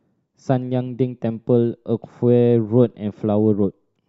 San Lian Deng Temple Edgware Road and Flower Road